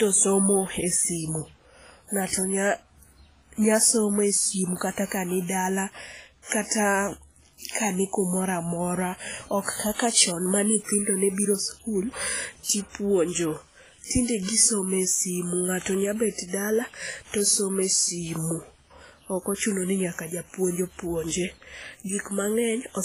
somo e sime, ng'ato nyalo somo e sime kata ka nidala, kata ka ni kumoro amora ok kaka chon mane nyithindo ne biro sikul tipuonjo, tinde gisomo e sime ng'ato nyalo bet dala tosomo e simu, okochuno ni nyaka japuonj opuonje, gik mangeny